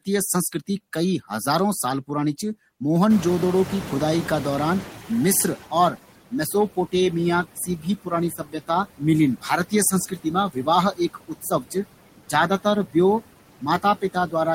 संस्कृति कई हजारों साल पुराणी च। मोहन जोदडो की खुदाई का दौरान मिश्र और मेसोपोटामिया से भी पुराणी सभ्यता मिलिन। भारतीय संस्कृति मा विवाह उत्सव च। ज्यादातर ब्यो माता पिता द्वारा ही